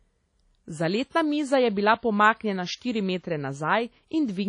Zaletna miza je bila pomaknjena štiri metre nazaj in